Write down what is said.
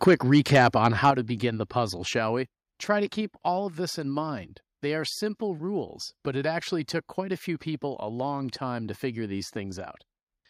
quick recap on how to begin the puzzle, shall we? Try to keep all of this in mind. They are simple rules, but it actually took quite a few people a long time to figure these things out.